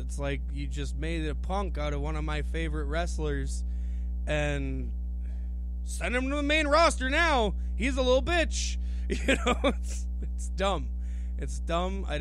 it's like you just made a punk out of one of my favorite wrestlers, and send him to the main roster now. He's a little bitch. You know, it's it's dumb. It's dumb. I